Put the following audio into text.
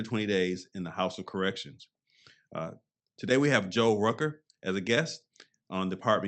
days in the House of Corrections. Uh, today we have Joe Rucker as a guest on the Part Me